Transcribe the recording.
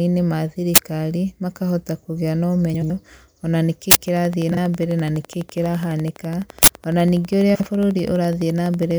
ma thirikari makahota kũgĩa na ũmenyo ona nĩ kĩĩ kĩrathiĩ na mbere na nĩ kĩĩ kĩrahanĩka ona ningĩ ũrĩa bũrũri ũrathiĩ na mbere